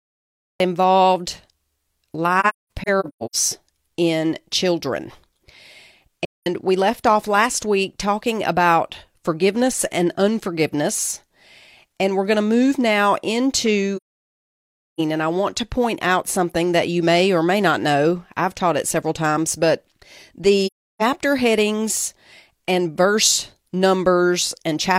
involved live parables in children. And we left off last week talking about forgiveness and unforgiveness. And we're going to move now into And I want to point out something that you may or may not know. I've taught it several times, but the chapter headings and verse numbers and